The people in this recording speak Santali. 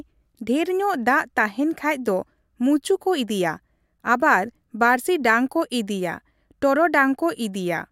ᱰᱷᱮᱨᱧᱚᱜ ᱫᱟᱜ ᱛᱟᱦᱮᱱ ᱠᱷᱟᱡ ᱫᱚ ᱢᱩᱪᱩ ᱠᱚ ᱤᱫᱤᱭᱟ ᱟᱵᱟᱨ ᱵᱟᱹᱲᱥᱤ ᱰᱟᱝ ᱠᱚ ᱤᱫᱤᱭᱟ ᱴᱚᱨᱚᱰᱟᱝ ᱠᱚ ᱤᱫᱤᱭᱟ ᱾